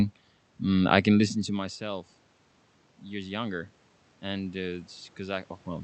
um, I can listen to myself years younger. And because uh, I, oh, well,